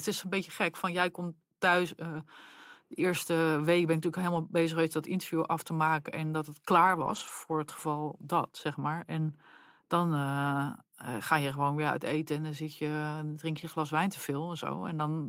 dat is een beetje gek. Van, jij komt thuis... Eh, de eerste week ben ik natuurlijk helemaal bezig geweest dat interview af te maken. En dat het klaar was voor het geval dat, zeg maar. En dan, eh, uh, ga je gewoon weer uit eten en dan zit je, drink je glas wijn te veel en zo. En dan,